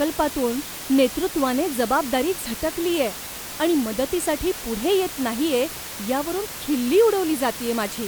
प्रकल्पातून नेतृत्वाने जबाबदारी झटकलीये आणि मदतीसाठी पुढे येत नाहीये यावरून खिल्ली उडवली जातेय माझी.